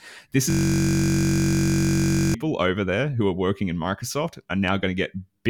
This people over there who are working in Microsoft are now going to get